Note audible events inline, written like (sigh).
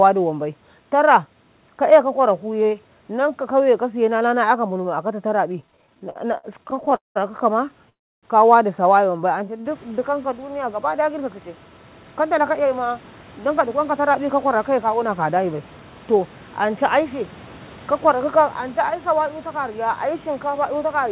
wadi wambai tara ka eka kwarakuye nanka ka we kasiye nala na'yaka mbulmu akata taraƃi (hesitation) ka kwara kukama ka wadi sawayi wambai ance duk dukan ka duniya gaba ɗaya giɗ ka kice kandala ka eyma ndanka dukwanka taraƃi ka kwarakukaye ka wuna kadayibai to anca aise ka kwara kukau ance ai sawa eutakau a riya ai shinkafa eutakau a